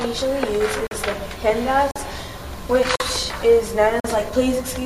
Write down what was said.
I usually use is the PEMDAS, which is known as like, please excuse